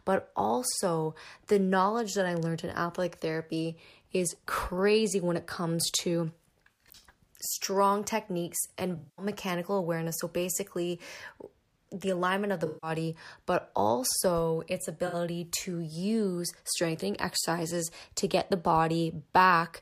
but also the knowledge that I learned in athletic therapy is crazy when it comes to strong techniques and biomechanical awareness. So basically, the alignment of the body, but also its ability to use strengthening exercises to get the body back